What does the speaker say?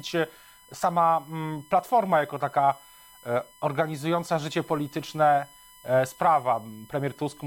się sama mm, platforma jako taka e, organizująca życie polityczne e, sprawa. Premier Tusk